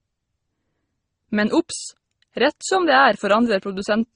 Men obs - rett som det er forandrer produsentene